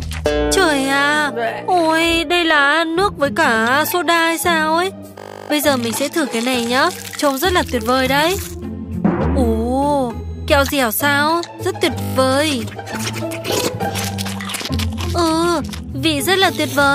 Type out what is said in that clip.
trời ạ. À. Ôi, đây là nước với cả soda hay sao ấy. Bây giờ mình sẽ thử cái này nhá Trông rất là tuyệt vời đấy. Ồ, kẹo dẻo sao? Rất tuyệt vời. Ừ, vị rất là tuyệt